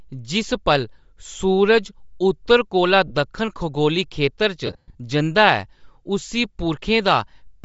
जिस पल सूरज उत्तर कोला दक्खन खगोली खेतर च जंदा ऐ, उस्सी पुरखें दा